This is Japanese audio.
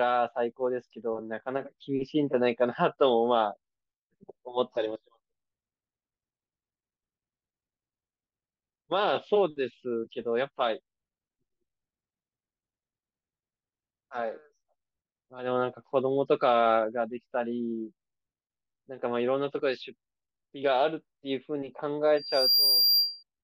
ら最高ですけど、なかなか厳しいんじゃないかなとも、まあ、思ったりもしまあ、そうですけど、やっぱ、はい。まあでもなんか子供とかができたり、なんかまあいろんなところで出費があるっていうふうに考えちゃうと、